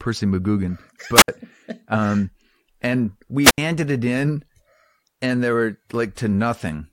Percy McGugan, but, um, and we handed it in and they were like to nothing,